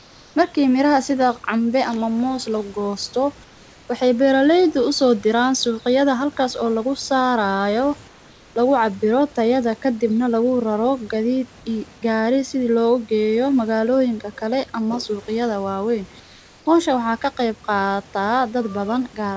Marki miraha sidha cambe ama moos lagosto waxay beera layda usodiraan sugyadha halkaas oo lagu saarayo lagu cabiro tayadha kadib na lagu raro gadhhid ii gari sidhi lagu geeyo magaloyinkale ama sugyadha wa wayn. Hawshan waxa ka qeyb qataa daad badan gaar